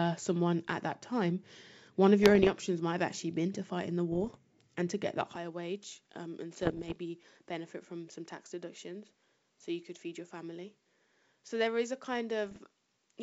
someone at that time, one of your only options might have actually been to fight in the war and to get that higher wage um, and to maybe benefit from some tax deductions so you could feed your family. So there is a kind of, you